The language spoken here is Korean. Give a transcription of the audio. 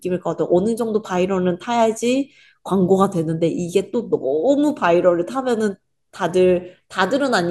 느낌일 것 같아요. 어느 정도 바이럴은 타야지 광고가 되는데 이게 또 너무 바이럴을 타면은 다들 다들은